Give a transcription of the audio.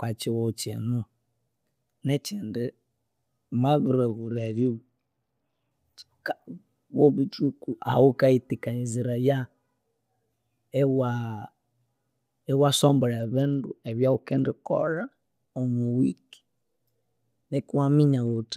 okwekyihugho kyino. Nekyindi omwabiro bibiri ebyo kyika bobuthuku ahawukayithakaniziraya iwasombolha ebindu ebyawukindi kolha owa wiki nikwa yiwamiya wuthi